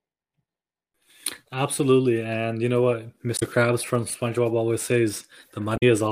Absolutely. And you know what Mr. Krabs from SpongeBob always says the money is